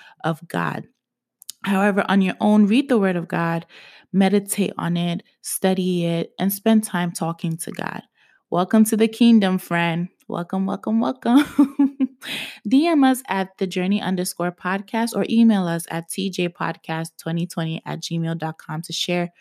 of God. However, on your own, read the Word of God, meditate on it, study it, and spend time talking to God. Welcome to the kingdom, friend. Welcome, welcome, welcome. DM us at the journey underscore podcast or email us at tjpodcast2020 at gmail.com to share